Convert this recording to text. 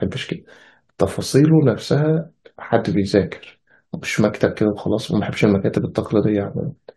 بحبش كده تفاصيله نفسها حد بيذاكر مش مكتب كده وخلاص وما بحبش المكاتب التقليدية عموما